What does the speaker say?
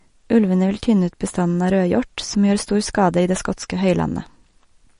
Ulvene vil tynne ut bestanden av rødhjort, som gjør stor skade i det skotske høylandet.